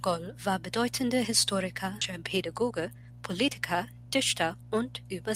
Goll war bedeutender Historiker, Pädagoge, Politiker, Dichter und